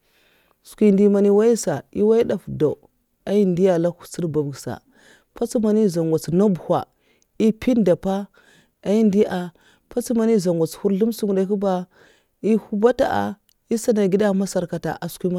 Skwi'dè m' man èh n'woy a dèff'daw ai ndiya ava nlèk nhwutsud'babga sa ta man ndè nabugha klif' èh mpinana dè'mpèts mana èh za ngwots nkuzlumtsorugh'èh hwabata'èh sèda gèd a masar'kata ko azinè mpèna dè' sai ndi manakwa'nènga nèsa skwi man